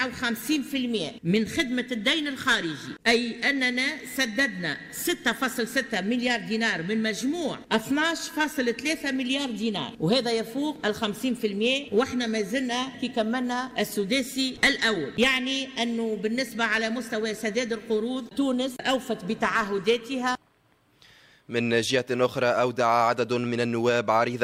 من خدمة الدين الخارجي أي أننا سددنا 6.6 مليار دينار من مجموع 12.3 مليار دينار وهذا يفوق ال 50% وإحنا ما زلنا كي كملنا السداسي الأول يعني أنه بالنسبة على مستوى سداد القروض تونس أوفت بتعهداتها من جهة أخرى أودع عدد من النواب عريضة